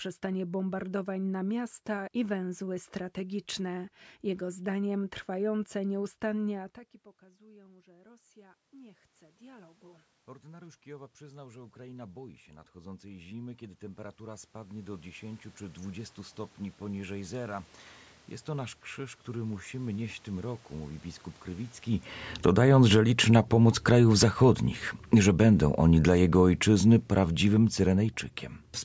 zaprzestanie bombardowań na miasta i węzły strategiczne. Jego zdaniem trwające nieustannie ataki pokazują, że Rosja nie chce dialogu. Ordynariusz Kijowa przyznał, że Ukraina boi się nadchodzącej zimy, kiedy temperatura spadnie do 10 czy 20 stopni poniżej zera jest to nasz krzyż, który musimy nieść w tym roku, mówi biskup Krywicki, dodając, że liczy na pomoc krajów zachodnich, że będą oni dla jego ojczyzny prawdziwym Cyrenejczykiem.